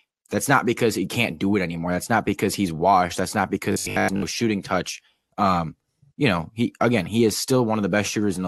that's not because he can't do it anymore. That's not because he's washed. That's not because he has no shooting touch. Um, you know, he again, he is still one of the best shooters in the